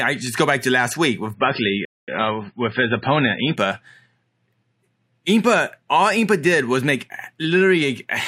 I just go back to last week with Buckley uh, with his opponent Impa. Impa, all Impa did was make literally a